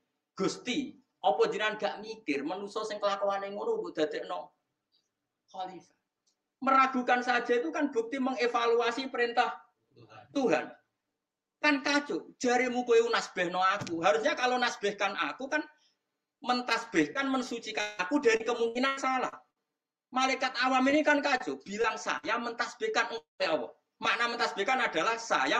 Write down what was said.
Gusti, apa jiran gak mikir manusia sing kelakuan yang ngono mbok dadekno khalifah meragukan saja itu kan bukti mengevaluasi perintah Tuhan. Tuhan. Kan kacau. Jarimu nasbeh no aku. Harusnya kalau nasbehkan aku kan mentasbehkan mensucikan aku dari kemungkinan salah. Malaikat awam ini kan kacau. Bilang saya mentasbehkan ya Allah. Makna mentasbehkan adalah saya